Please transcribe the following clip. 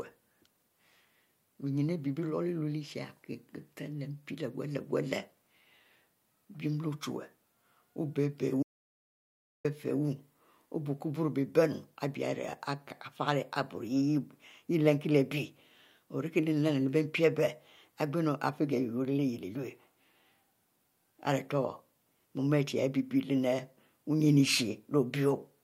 benyin chie-chieh mpi leh wule leh wule biun leh ochuwue ofie wu o'h biu kie bru bebie nu ari a'lu fiele ibro ihieh yeh lern kie bie, oh rie kie lernu leh mpi bie ihieh i'gonu ari fie kie yurro lehlyiele i wu ari ute mu ari bie bei leni unuin ishie leh obie